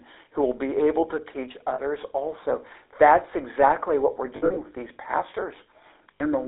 who will be able to teach others also. That's exactly what we're doing with these pastors in